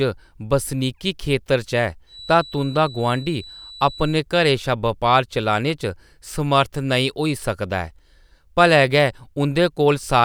च बसनीकी खेतर च ऐ, तां तुंʼदा गुआंढी अपने घरै शा बपार चलाने च समर्थ नेईं होई सकदा ऐ, भले गै उंʼदे कोल